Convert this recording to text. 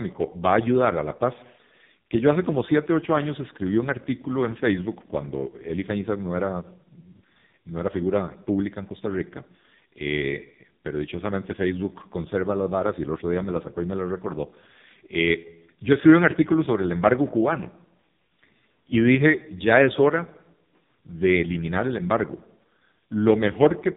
económico va a ayudar a la paz, que yo hace como 7, 8 años escribí un artículo en Facebook cuando Eli no era, no era figura pública en Costa Rica, eh, pero dichosamente Facebook conserva las varas y el otro día me las sacó y me las recordó. Eh, yo escribí un artículo sobre el embargo cubano y dije, ya es hora de eliminar el embargo. Lo mejor que